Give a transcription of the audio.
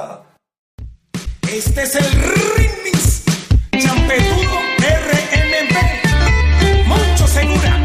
este es el remix Champetudo RMB.